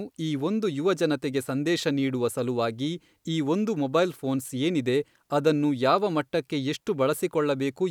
ಈ ಒಂದು ಯುವ ಜನತೆಗೆ ಸಂದೇಶ ನೀಡುವ ಸಲುವಾಗಿ ಈ ಒಂದು ಮೊಬೈಲ್ ಫೋನ್ಸ್ ಏನಿದೆ ಅದನ್ನು ಯಾವ ಮಟ್ಟಕ್ಕೆ ಎಷ್ಟು ಬಳಸಿಕೊಳ್ಳಬೇಕು